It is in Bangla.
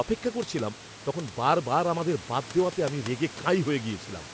অপেক্ষা করছিলাম, তখন বারবার আমাদের বাদ দেওয়াতে আমি রেগে কাঁই হয়ে গিয়েছিলাম।